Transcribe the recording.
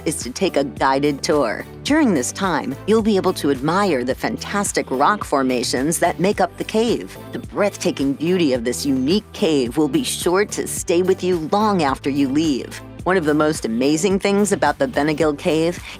is to take a guided tour. During this time, you'll be able to admire the fantastic rock formations that make up the cave. The breathtaking beauty of this unique cave will be sure to stay with you long after you leave. One of the most amazing things about the Benagil Cave